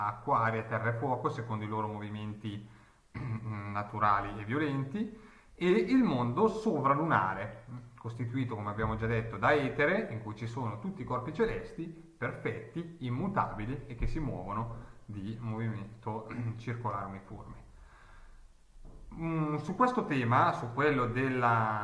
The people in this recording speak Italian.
acqua, aria, terra e fuoco, secondo i loro movimenti naturali e violenti, e il mondo sovralunare, costituito, come abbiamo già detto, da etere, in cui ci sono tutti i corpi celesti, perfetti, immutabili e che si muovono di movimento circolare uniforme. Mm, su questo tema, su quello della,